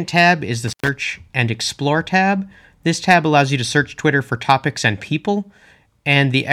tab is the Search and Explore tab. This tab allows you to search Twitter for topics and people, and the